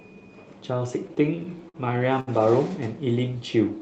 Chau SiK Ting Mariam Baharom and Elim Chew